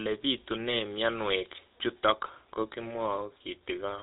pitune mionwek chutok ko kimwau kitig'�n